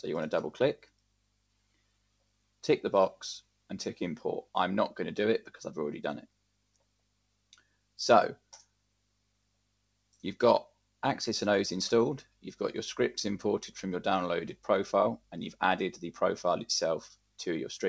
So you want to double click, tick the box, and tick import. I'm not going to do it because I've already done it. So, you've got Axis and Ohs installed, you've got your scripts imported from your downloaded profile, and you've added the profile itself to your Stream